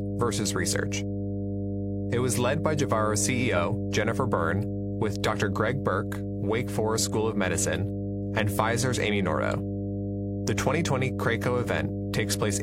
versus research. It was led by Javara CEO, Jennifer Byrne, with Dr. Greg Burke, Wake Forest School of Medicine, and Pfizer's Amy Nordo. The 2020 CRAACO event takes place